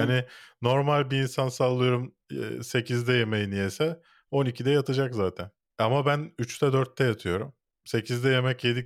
Yani normal bir insan sallıyorum 8'de e, yemeğini yese 12'de yatacak zaten. Ama ben 3'te 4'te yatıyorum. 8'de yemek yedikten